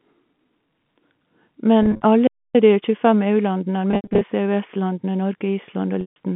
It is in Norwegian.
Men alle de 25 EU-landene er med, pluss EØS-landene Norge, Island og